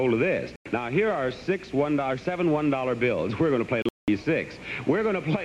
hold of this. Now here are six one dollar, seven one dollar bills. We're going to play lucky six. We're going to play